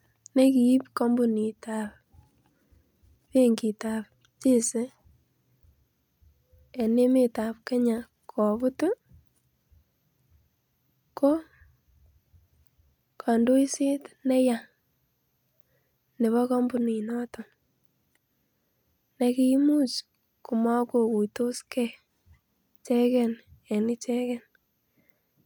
ne kiib kampunitab benkitab chase en emetab kenya kobut ii ko kandoiset neya nebo kampuninoton nekimuch komokokuitos gee icheken en icheken,